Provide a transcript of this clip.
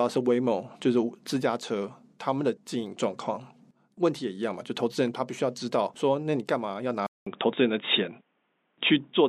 要是 Waymo 就是自驾车，他们的经营状况问题也一样嘛。就投资人他必须要知道，说那你干嘛要拿我们投资人的钱？去做